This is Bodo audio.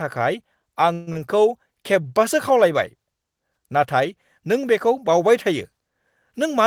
थाखाय आं नोंखौ खेबबासो खावलायबाय, नाथाय नों बेखौ बावबाय थायो। नों